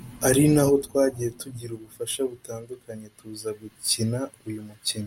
ari naho twagiye tugira ubufasha butandukanye tuza gukina uyu mukino